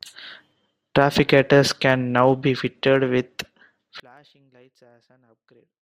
Trafficators can now be fitted with flashing lights as an upgrade.